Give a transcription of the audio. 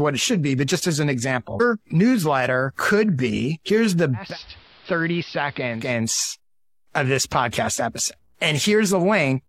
what it should be, but just as an example, your newsletter could be here's the best 30 seconds of this podcast episode. And here's a link